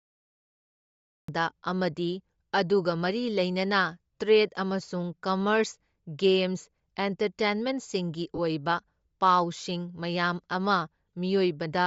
ꯃꯇꯥꯡꯗ ꯑꯃꯗꯤ ꯑꯗꯨꯒ ꯃꯔꯤ ꯂꯩꯅꯅ ꯇ꯭ꯔꯦꯗ ꯑꯃꯁꯨꯡ ꯀꯝꯃꯔꯁ ꯒꯦꯝꯁ ꯑꯦꯟꯇꯔꯇꯦꯟꯃꯦꯟꯠꯁꯤꯡꯒꯤ ꯑꯣꯏꯕ ꯄꯥꯎꯁꯤꯡ ꯃꯌꯥꯥꯝ ꯑꯃ ꯃꯤꯌꯣꯏꯕꯗ